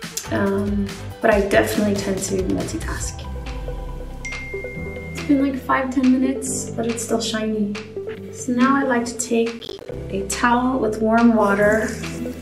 Um, but I definitely tend to multitask been like five, 10 minutes, but it's still shiny. So now I like to take a towel with warm water.